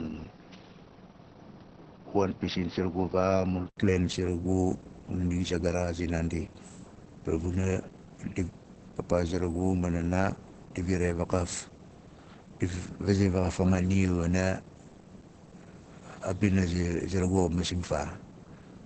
klen surugu nia zaai ga rexawazing naandi pana vuna papaa ziragu ma naanaadi viraai vakaaf nia vasei vakaaf anga nia wanaa bina zi- zirugu xa masing faa